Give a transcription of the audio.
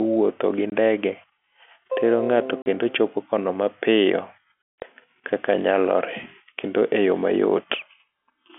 wuothogi ndege tero ng'ato kendo chopo kono mapiyo kaka nyalore kendo eyo mayot.